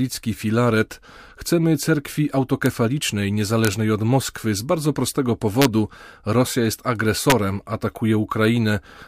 Filaret, Chcemy cerkwi autokefalicznej, niezależnej od Moskwy, z bardzo prostego powodu. Rosja jest agresorem, atakuje Ukrainę,